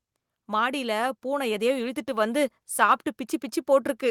மாடியில, பூனை எதையோ இழுத்துட்டு வந்து, சாப்ட்டு பிச்சி பிச்சி போட்ருக்கு...